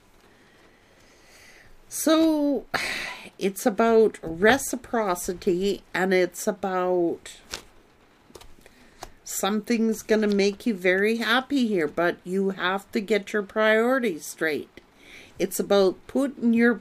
So it's about reciprocity and it's about something's going to make you very happy here, but you have to get your priorities straight. It's about putting your